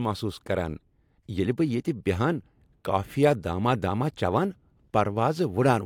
محسوس کران ییٚلہ بہٕ ییتہِ بہان کافی داماہ داماہ چوان پروازٕ وُڈان